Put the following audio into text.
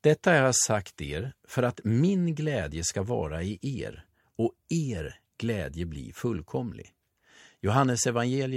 Detta jag har jag sagt er för att min glädje ska vara i er och er glädje bli fullkomlig. Johannes evangeliet